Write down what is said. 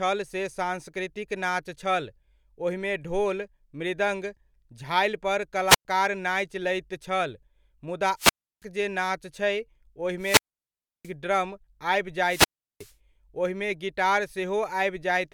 छल से सांस्कृतिक नाच छल, ओहिमे ढोल, मृदङ्ग, झालि पर कलाकार नाचि लैत छल, मुदा जे नाच छै ओहिमे ड्रम आबि ओहिमे गिटार सेहो आबि जाइत